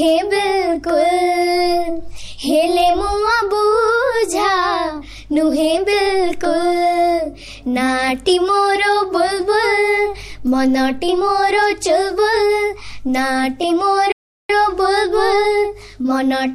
ବିଲକୁଲ हैं बिल्कुल नाटी मोरो बुलबुल मनटी मोरो चुलबुल नाटी मोरो बुलबुल मनटी